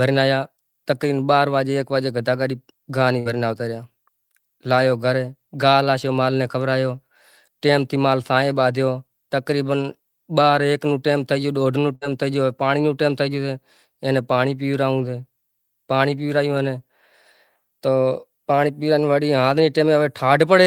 بھرن آیا تقریباّّ بار واجے ایک واجے گدھا گاڑی گھا نی بھرن آوتا ریا۔ لایو گھرے گھا لاشے مال نے کھورایو، ٹیم تھی مال سائیں بادھیو، تقریباّّ بار ایک نو ٹائم تئھی گیو، ڈوڈھ نو ٹائم تھئی گیو، ہوے پانری نو تائم تھئی گیو سے۔ اینے پانری پوراویو سے، پانری پوراویو اینے، تو پانری پیوا نی واری ہاں ایج ٹانرے اینے ٹھاڈ پڑے